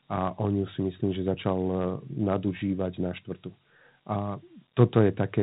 a on ju si myslím, že začal e, nadužívať na štvrtu. A toto je také,